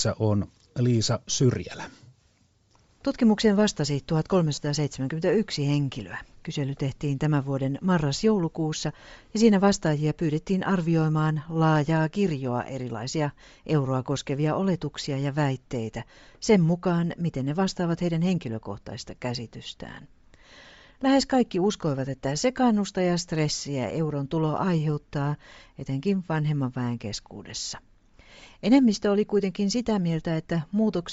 on Liisa Syrjälä. Tutkimukseen vastasi 1371 henkilöä. Kysely tehtiin tämän vuoden marras-joulukuussa ja siinä vastaajia pyydettiin arvioimaan laajaa kirjoa erilaisia euroa koskevia oletuksia ja väitteitä sen mukaan, miten ne vastaavat heidän henkilökohtaista käsitystään. Lähes kaikki uskoivat, että sekaannusta ja stressiä euron tulo aiheuttaa, etenkin vanhemman väen keskuudessa. Enemmistö oli kuitenkin sitä mieltä, että muutoksen